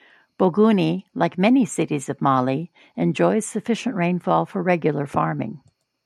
Bougouni, like many cities of Mali, enjoys sufficient rainfall for regular farming.